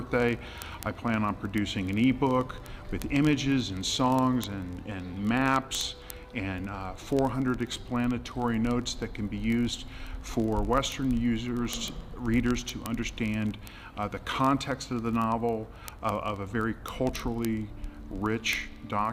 birthday. I plan on producing an ebook with images and songs and, and maps and uh, 400 explanatory notes that can be used for Western users, readers to understand uh, the context of the novel, uh, of a very culturally rich